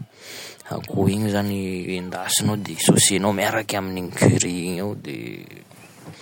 akoho igny zany endasinao, de saosenao miaraky amin'igny curry igny ao de